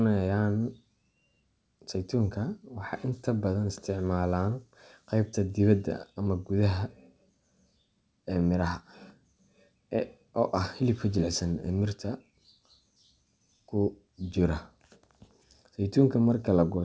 cunayaan saytuunka, waxa ay inta badan isticmaalaan qaybta dibedda ee gudaha, ee mirahaoo ah hilibka jilicsan ee mirta ku wareegsan. Saytuunka marka la